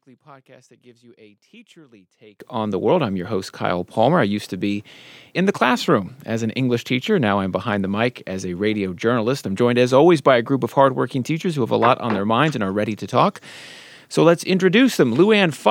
podcast that gives you a teacherly take on the world. I'm your host, Kyle Palmer. I used to be in the classroom as an English teacher. Now I'm behind the mic as a radio journalist. I'm joined, as always, by a group of hardworking teachers who have a lot on their minds and are ready to talk. So let's introduce them. Luann